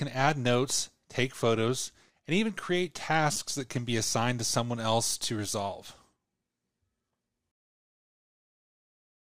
add notes, take photos, and even create tasks that can be assigned to someone else to resolve.